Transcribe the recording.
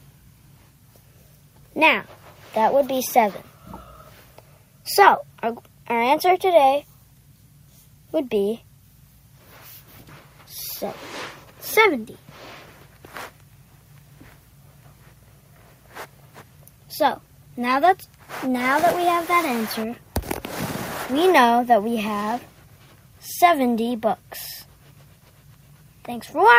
Now, that would be 7. So, our, our answer today would be 70. So, now that, now that we have that answer, we know that we have 70 books. Thanks for